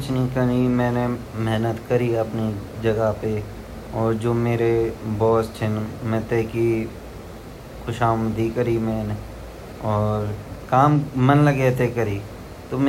ता कमाले बात भोत ची पर समणी वालू मेते ब्वन लग्यु वेगु क्या लहजा ची मेते नि पता पर जब हम मेहनत काना अर हम अपरा सारा एफर्ट आपरी जिंदगी पर लगे द्दयान्दा अपरा ऑफिस ते दये दयान्दा अपरा घर ते दये द्दयान्दा फिर कखि न कखि ता सक्सेस मिल ही जांदी ता येमा ता भोत अछि बात ची अर आप ते भी धन्यवाद ची जु